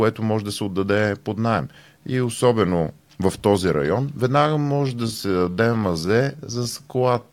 което може да се отдаде под найем. И особено в този район, веднага може да се даде мазе за склад